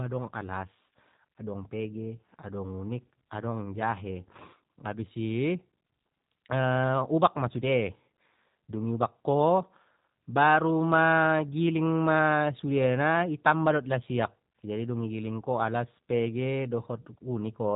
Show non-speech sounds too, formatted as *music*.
adong alas, adong pege, adong unik, adong jahe *noise* abis i *noise* ubak ma sude dung iubak ko baru ma giling sudena itamba dot lasiak jadi dung igiling ko alas pege dohot unik on